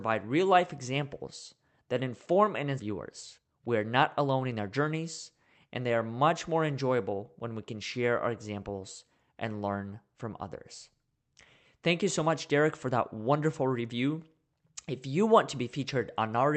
provide real life examples that inform and viewers. We are not alone in our journeys, and they are much more enjoyable when we can share our examples and learn from others. Thank you so much, Derek, for that wonderful review. If you want to be featured on our